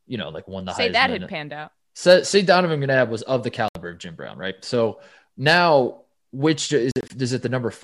you know like won the Say Heisman. that had panned out. Say, say Donovan McNabb was of the caliber of Jim Brown, right? So now which is it is it the number